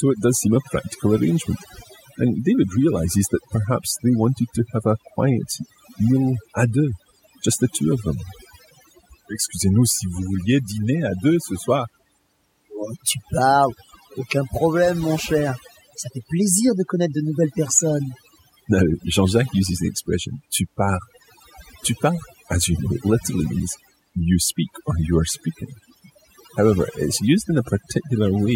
So it does seem a practical arrangement. And David realizes that perhaps they wanted to have a quiet meal à deux, just the two of them. Excusez-nous si vous vouliez dîner à deux ce soir. Oh, tu parles, aucun problème, mon cher. Ça fait plaisir de connaître de nouvelles personnes. Now, Jean-Jacques uses the expression tu parles. Tu parles, as you know, literally means you speak or you are speaking. However, it's used in a particular way.